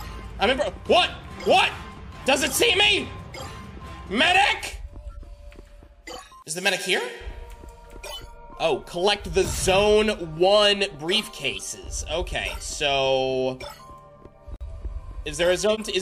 i remember What? What? Does it see me? Medic? Is the medic here? Oh, collect the Zone 1 briefcases. Okay, so... Is there a Zone... Is